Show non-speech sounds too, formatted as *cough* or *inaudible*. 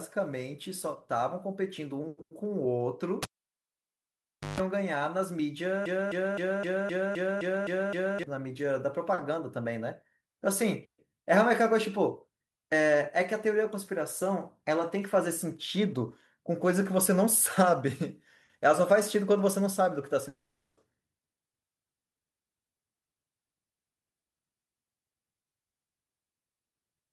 basicamente só estavam competindo um com o outro, queriam ganhar nas mídias na mídia da propaganda também, né? Então, Assim, é realmente aquela coisa, tipo, é, é que a teoria da conspiração, ela tem que fazer sentido com coisa que você não sabe. *laughs* Ela só faz sentido quando você não sabe do que está sendo